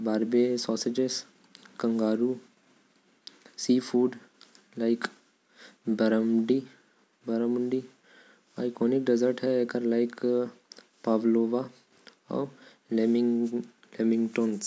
अउ कंगारू आथे।